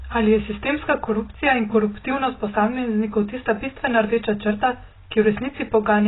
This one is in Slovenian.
Ali je sistemska korupcija in koruptivnost posameznikov tista bistvena rdeča črta, ki v resnici poganja